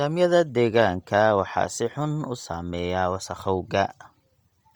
Nidaamyada deegaanka waxaa si xun u saameeya wasakhowga.